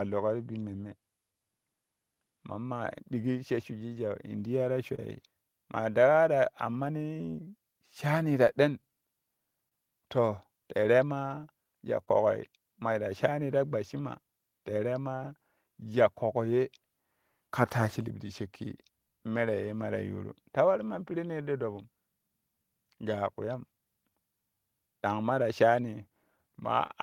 ɓalluƙo ti bi memme mamma ɗigi she shwiji jwal in ti ya ta shwee maa teƙa ya ta ammani shaani ta ɗen to terei maa jwal ƙoƙoi ma ta shaani ta gbasshima terei maa jwal ƙoƙo ye ka taa shilib ti shakki mere ye ma ta yuuru ta warinman piree a ɗoo dobum ga kpiya, ɗang ma ta shaani maa